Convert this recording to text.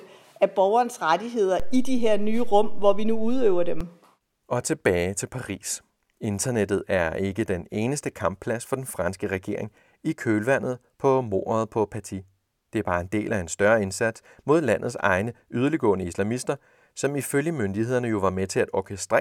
af borgerens rettigheder i de her nye rum, hvor vi nu udøver dem. Og tilbage til Paris. Internettet er ikke den eneste kampplads for den franske regering i kølvandet på mordet på Paty. Det er bare en del af en større indsats mod landets egne yderliggående islamister, som ifølge myndighederne jo var med til at orkestrere